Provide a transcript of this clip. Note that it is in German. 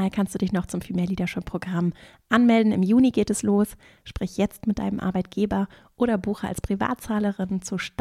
Mai kannst du dich noch zum Female Leadership Programm anmelden. Im Juni geht es los. Sprich jetzt mit deinem Arbeitgeber oder buche als Privatzahlerin zu stark